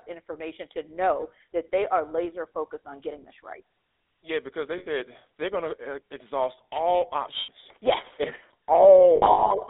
information to know that they are laser focused on getting this right. Yeah, because they said they're going to eh, exhaust all options. Yes. And all, all.